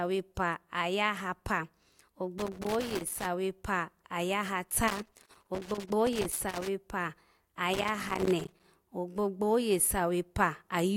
sawepa ayahapa, ogbogbo oye sawepa ayahata, ogbogbo oye sawepa ayahane, ogbogbo oye wepa